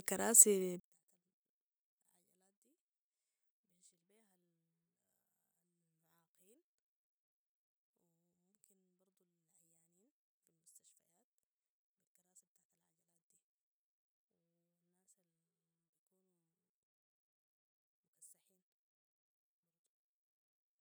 الكراسي بتاعة العجلات دي بنشيل بيها المقاين و ممكن برضوالعيانين في المستشفيات بالكراسي بتاعة العجلات دي و والناس البيكونوا مكسحين برضو